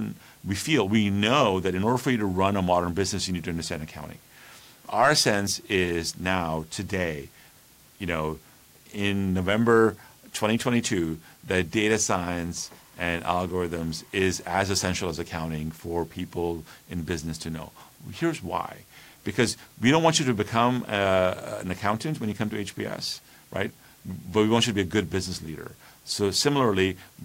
We feel we know that in order for you to run a modern business, you need to understand accounting. Our sense is now today, you know, in November 2022 that data science and algorithms is as essential as accounting for people in business to know. Here's why. Because we don't want you to become uh, an accountant when you come to HBS, right? but we want you to be a good business leader. So similarly,